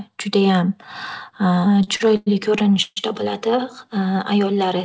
judayam chiroyli ko'rinishda bo’ladi ayollari